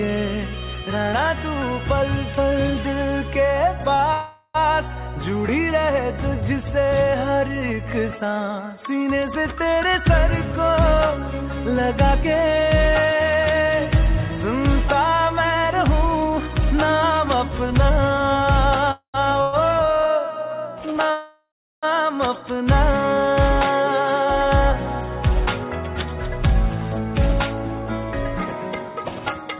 है रहना तू पल पल दिल के पास जुड़ी रहे तुझसे हर एक सांस सीने से तेरे सर को लगा के